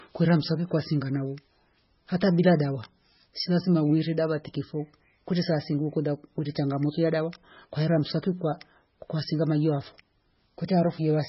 kwera msaki kwa singana wo hata bila dawa shi lazima uwire dawa tikifo kute sasirwo kwenda kuri changamoto ya dawa kwa hera mswaki kwa- kwasinga maiyafo kweta harufu yeyawa